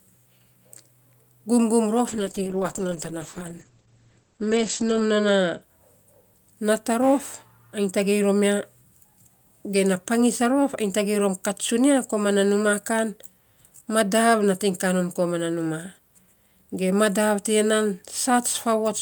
gumgum rof nating ruak non tana fan. Mes nom non a nat a rof, tagei rom ya, ge na pangis a rof ain tagei rom ya kat tsunia kan koman a numaa kan madav nating kaa non koman na numaa, ge madav tiya nan saats faavots